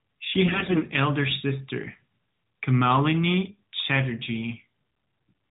She has an elder sister, Kamalini Chatterjee.